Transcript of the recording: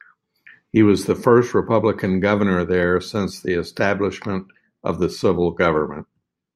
He was the first Republican governor there since the establishment of the civil government.